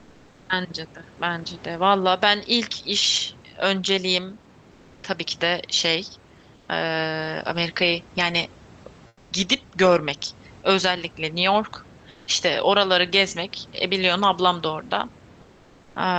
Bence de. Bence de. Vallahi ben ilk iş önceliğim tabii ki de şey eee, Amerika'yı yani gidip görmek. Özellikle New York, işte oraları gezmek. E, biliyorsun ablam da orada.